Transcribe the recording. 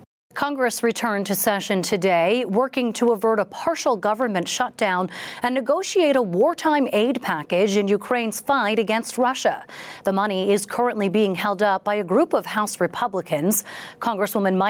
Congress returned to session today, working to avert a partial government shutdown and negotiate a wartime aid package in Ukraine's fight against Russia. The money is currently being held up by a group of House Republicans. Congresswoman